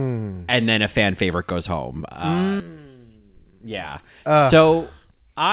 and then a fan favorite goes home. Uh, mm. Yeah. Uh. So. I